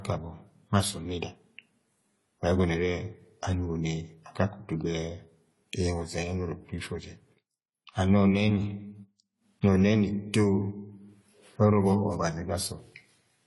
baka wọ ma asọm mbida wangẹ ẹgọnọ ẹrẹ anugo ni akarẹ utu ga eneng ọzẹng yẹ nuro gwud ifu jẹ. and nọ nẹni-nọ nẹni to ọrọbọ ọbazi ga sọ-ọd